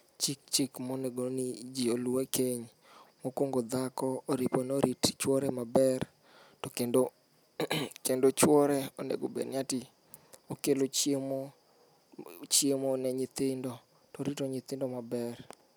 Chik monego ni ji olu ekeny- mokuongo dhako orepo ni orit chuore maber, to kendo chuore onego obed ni ati okelo chiemo chiemo ne nyithindo to orito nyithindo maber.